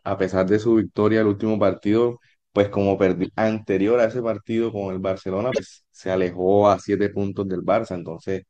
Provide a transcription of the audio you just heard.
a pesar de su victoria el último partido, pues como perdió el anterior a ese partido con el Barcelona, pues se alejó a siete puntos del Barça, entonces